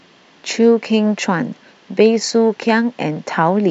Chew Kheng Chuan Bey Soo Khiang and Tao Li